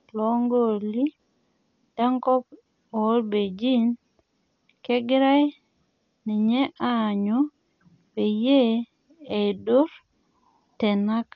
loo goli lenkop oo belgiji kegirae ninye aanyu peyie eidurr tenakata